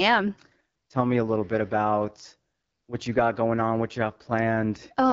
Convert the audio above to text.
am. Tell me a little bit about what you got going on, what you have planned.